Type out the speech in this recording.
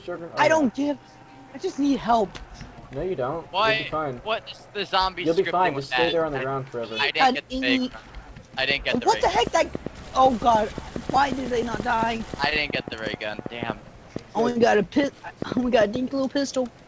Sugar? Oh, I don't yeah. give. I just need help. No, you don't. Why? You'll be fine. What is the zombie You'll be fine. Just stay there on the ground forever. I didn't get the big. I didn't get the What the heck? That. Oh god. Why did they not die? I didn't get the ray gun. Damn. I only got a pit. I only got a dink little pistol.